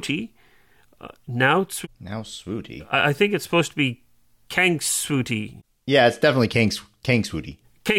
Tswooty. Uh, now, tw- now Swooty. I-, I-, think it's supposed to be Kang Swooty. Yeah, it's definitely Kang, Kang Swooty. Kang